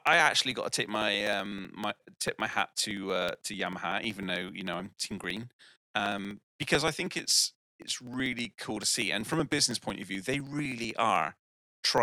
I actually got to tip my um my tip my hat to uh, to Yamaha, even though you know I'm Team Green, um, because I think it's it's really cool to see. And from a business point of view, they really are trying